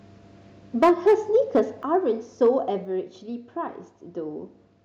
but her sneakers aren't so averagely priced though